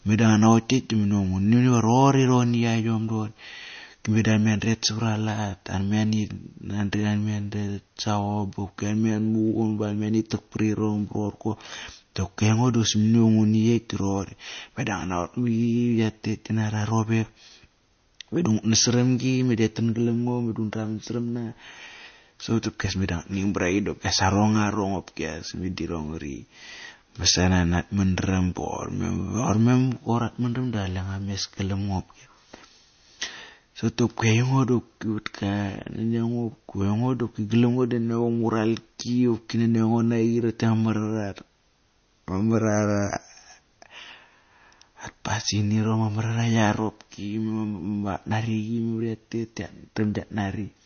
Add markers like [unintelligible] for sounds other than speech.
Meda nguat naqot ktekt. [unintelligible] Mani va roqori roqor na yayom. Meda an me adret sava ralat [unintelligible] an me anitak prirong. Dopki aingo dosi mani va nguna ekt da roqori. Meda nguan noqot maqi ya tet kinara rovek. Meda ngut nas saram-gi meda yatan kalam ngo, ngada undraman saram na. Sopdopkias meda nguat ning baraqi dopkias arong, arong qopkias meda irong ngari masana nat madaram. [hesitation] Qoir at madaram da qalenga mes galam ngo. Sopt dopki aingo dopki vat qua, naniango, naniango va ngo va nguralki, qopki naniango naqi rote ama marara [hesitation] ma marara at pasinirong, ma mar ara yar qopki, ama qutnariqi mamar iva yatet da yatram giat nari.